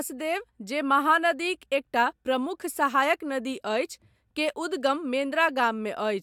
हसदेव, जे महानदीक एकटा प्रमुख सहायक नदी अछि, के उद्गम मेन्द्रा गाममे अछि।